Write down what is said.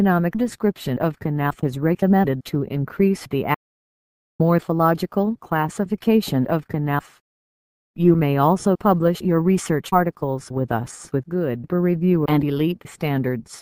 description of kenaf is recommended to increase the morphological classification of kenaf. You may also publish your research articles with us with good peer review and elite standards.